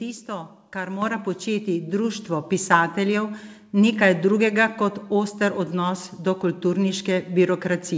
tisto, kar mora početi društvo pisateljev, nekaj drugega kot oster odnos do kulturniške birokracije?